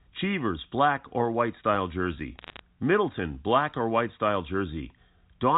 Cheevers, black or white style jersey. Middleton, black or white style jersey. Don